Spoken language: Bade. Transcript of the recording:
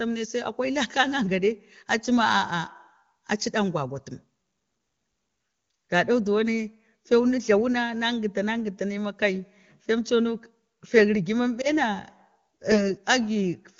ne sai akwai lakana gaɗei a ci ma aa aci ɗangwagwatem gaɗan dowona nyi glawuna nanggita, nanggita nanima kai femco no feek rigiman ɓena agi